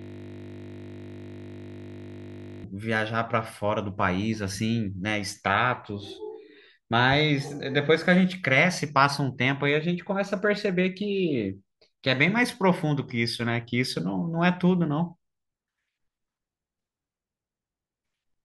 viajar para fora do país, assim, né, status. Mas eh, depois que a gente cresce, passa um tempo, aí a gente começa a perceber que, que é bem mais profundo que isso, né? Que isso não, não é tudo, não.